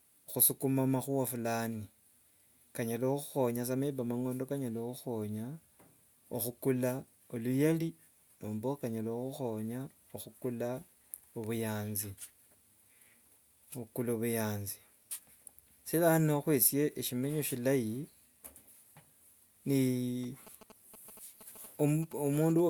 khusukuma makhuwa fulani, kenyala okhukhonya sa maybe kanyala okhukhonya okhula obuyanzi, okhukula obuyanzi. Sichera lano hwese eshimenyi shilayi ni omundu wa